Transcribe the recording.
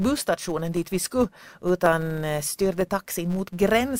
busstationen dit vi skulle utan eh, styrde taxin mot gränsen